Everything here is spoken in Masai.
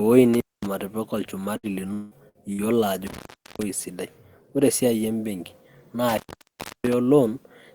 ewoi atipika olchumati lino iyiolo ajo ewuei sidai. ore esiai ebenki naa loan nindim